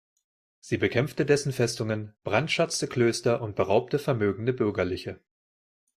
Sie bekämpfte dessen Festungen, brandschatzte Klöster und beraubte vermögende Bürgerliche.